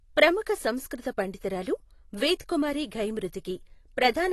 ప్రముఖ సంస్కృత పండితురాలు వేద్ కుమారి ఘయి మృతికి ప్రధాన